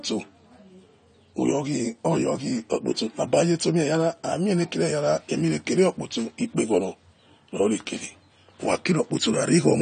nabil olo okposo aimie ya sonie eyara emile kere okposo ikpeghoro rose kere ukha kere okposo rari omio